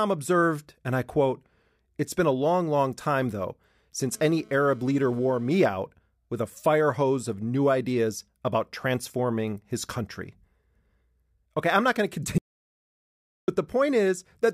observed, and I quote, "It's been a long, long time though since any Arab leader wore me out with a fire hose of new ideas about transforming his country. Okay, I'm not going to continue but the point is that